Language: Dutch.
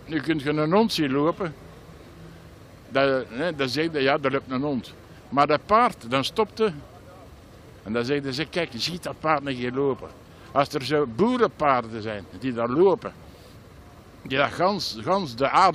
nu kun je een hond zien lopen. Dat, hè, dan zeg je, ja, daar loopt een hond. Maar dat paard, dan stopte. En dan zeggen ze, kijk, je ziet dat paard niet hier lopen. Als er zo boerenpaarden zijn die daar lopen, ja, gans, gans de aarde